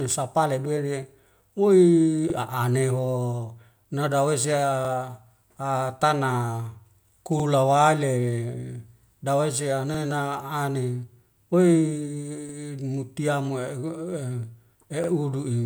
isapale dwerie e moi a'aneho nada wesia a atana kulawale dawei sia anena ani wei mutia mu eh udu